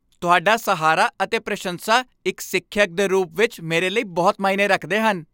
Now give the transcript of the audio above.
ਤੁਹਾਡਾ ਸਹਾਰਾ ਅਤੇ ਪ੍ਰਸ਼ੰਸਾ ਇੱਕ ਸਿੱਖਿਅਕ ਦੇ ਰੂਪ ਵਿੱਚ ਮੇਰੇ ਲਈ ਬਹੁਤ ਮਾਇਨੇ ਰੱਖਦੇ ਹਨ।